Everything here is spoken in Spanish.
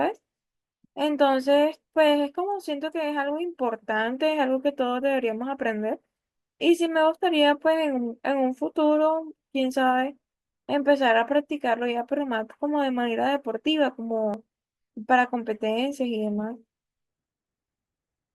¿sabes? Entonces, pues es como siento que es algo importante, es algo que todos deberíamos aprender. Y sí me gustaría, pues, en, un- en un futuro, quién sabe, empezar a practicarlo ya, pero más como de manera deportiva, como para competencias y demás.